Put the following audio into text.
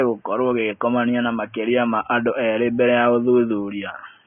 gũkorũo gĩgĩkomania na makĩria ma andũ eerĩ mbele ya ùthuthuria